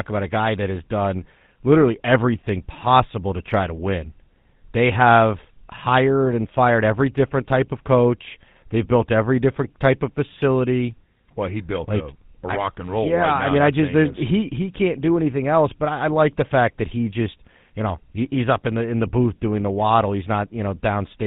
about a guy that has done literally everything possible to try to win. They have hired and fired every different type of coach. They've built every different type of facility. Well, he built like, a rock and roll. Yeah, right now, I mean, I just there's is. he he can't do anything else. But I, I like the fact that he just you know, he's up in the in the booth doing the waddle. He's not, you know, downstairs,